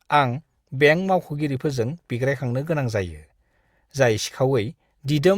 आं बेंक मावख'गिरिफोरजों बिग्रायखांनो गोनां जायो, जाय सिखावै दिदोम